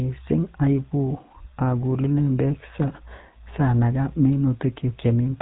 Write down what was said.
mising aibu akulunen beek sanaka minutikyuk chemii